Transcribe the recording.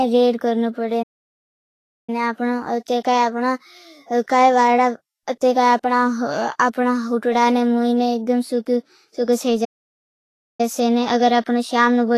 रेट करना पड ना। आपन तो काई आपन काई वारा तो आपणा। आपणा होटड़ा एन मूण एकदम सूख सुख जैस न अगर आपन श्याम